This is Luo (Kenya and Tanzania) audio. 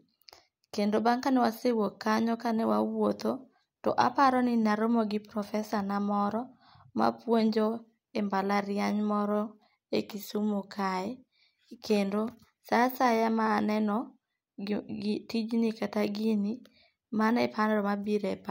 kendo bang kane wasewuok kanyo kane wawuotho to aparo ni naromo gi professor na moro, ma puonjo e mbalariany moro e Kisumu kae kendo saasaya ma aneno tijni kata gini mano e paro ma biro e